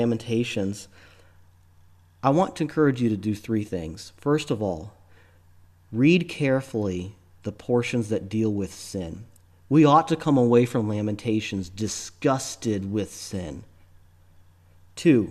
Lamentations, I want to encourage you to do three things. First of all, read carefully the portions that deal with sin. We ought to come away from Lamentations disgusted with sin. Two,